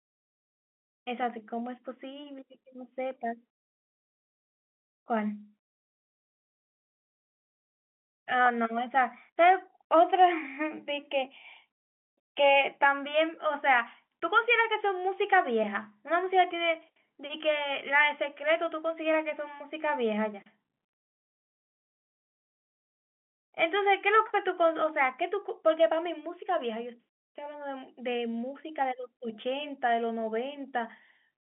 Esa de cómo es posible que no sepas cuál. Ah, no, esa. ¿Sabes? Otra de que, que también, o sea, ¿tú consideras que son música vieja? Una música tiene, de que la de secreto, ¿tú consideras que son música vieja ya? Entonces, ¿qué es lo que tú, cons- o sea, qué tú, co- porque para mí música vieja, yo estoy hablando de, de música de los ochenta de los noventa